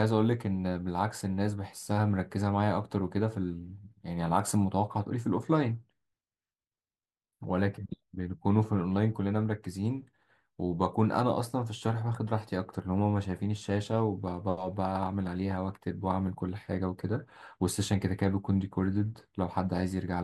عايز اقول لك ان بالعكس الناس بحسها مركزه معايا اكتر وكده في ال... يعني على عكس المتوقع هتقولي في الاوفلاين ولكن بنكونوا في الاونلاين كلنا مركزين وبكون انا اصلا في الشرح واخد راحتي اكتر ان هما ما شايفين الشاشه وبقعد بقى اعمل عليها واكتب واعمل كل حاجه وكده والسيشن كده كده بيكون ريكوردد لو حد عايز يرجع